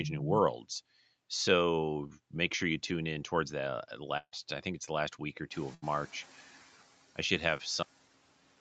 New Worlds. So make sure you tune in towards the last, I think it's the last week or two of March. I should have some, be